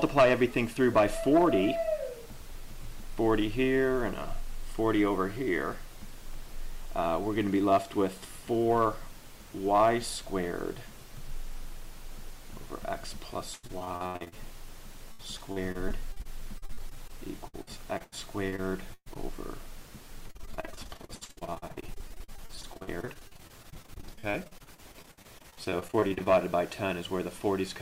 multiply everything through by 40, 40 here and a 40 over here, uh, we're going to be left with 4y squared over x plus y squared equals x squared over x plus y squared. Okay, so 40 divided by 10 is where the 40 is